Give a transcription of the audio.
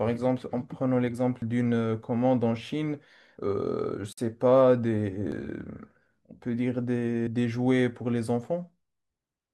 Par exemple, en prenant l'exemple d'une commande en Chine, euh, je sais pas, des, euh, on peut dire des, des jouets pour les enfants